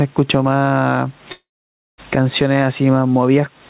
escucho más canciones así más movidas